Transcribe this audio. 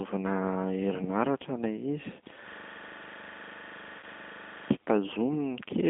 ampandalovana herinaratra ilay izy tazominy kely